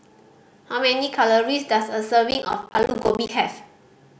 how many calories does a serving of Alu Gobi have